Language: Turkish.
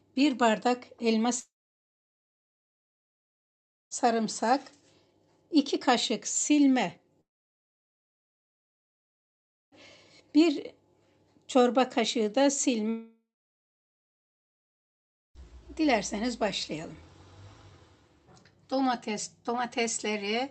1 bardak elma sarımsak, 2 kaşık silme, 1 çorba kaşığı da silme Dilerseniz başlayalım. Domates, domatesleri,